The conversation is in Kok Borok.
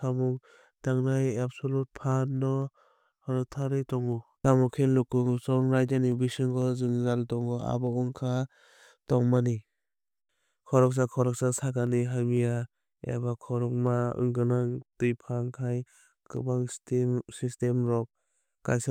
samung tangnai absolute phan no rwktharwi tongo. Tamokhe luku chongraida ni bisingo jwngjal tongo abo wngkha tongmani. Khoroksa khoroksa sakha ni hamya eba khorokma gwnang tẃiphang hai kwbang systemrok kaisa